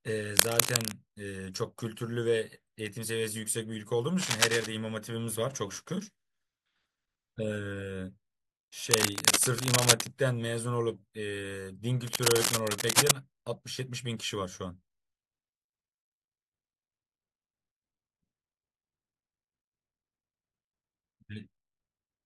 e, zaten e, çok kültürlü ve eğitim seviyesi yüksek bir ülke olduğumuz için her yerde imam hatibimiz var çok şükür. E, şey sırf imam hatipten mezun olup e, din kültürü öğretmeni olarak bekleyen 60-70 bin kişi var şu an. E,